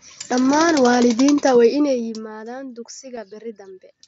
Dhammaan waalidiinta waa ineey yimaadaan dugsigaa berii danbe.